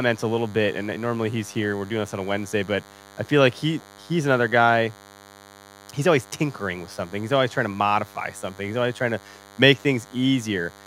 a little bit, and normally he's here. We're doing this on a Wednesday, but I feel like he he's another guy. He's always tinkering with something. He's always trying to modify something. He's always trying to make things easier.